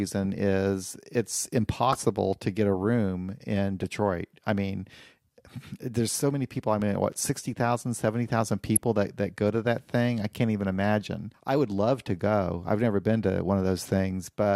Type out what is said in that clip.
reason is it's impossible to get a room in Detroit. I mean, there's so many people. I mean, what, 60,000, 70,000 people that, that go to that thing? I can't even imagine. I would love to go. I've never been to one of those things, but